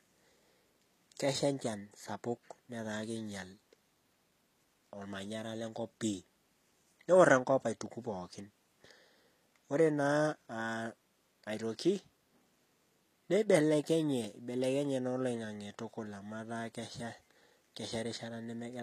kesha enchan sapuk netaa keinyal olmanyara le nkop pii. Neor enkop aituku pookin. Ore naa aitoki nebibelekenye, eibelekeny dei naa oloing'ang'e tukul amu etaa kesha, kesha rishata nemegirai